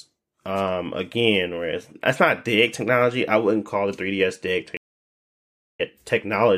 um, again, whereas that's not dig technology. I wouldn't call the 3DS dig te- te- technology,